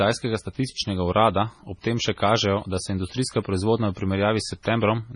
kitajskega statističnega urada ob tem še kažejo, da se industrijska proizvodnja v primerjavi s septembrom